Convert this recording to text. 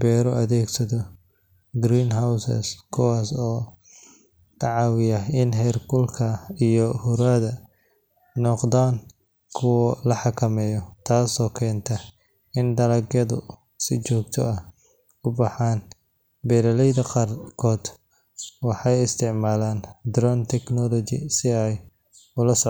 beero adeegsada greenhouses, kuwaas oo ka caawiya in heerkulka iyo huuradu noqdaan kuwo la xakameeyo, taasoo keenta in dalagyadu si joogto ah u baxaan. Beeraleyda qaarkood waxay isticmaalaan drone technology si ay ula